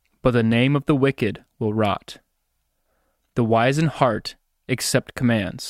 but the name of the wicked will rot. The wise in heart accept commands,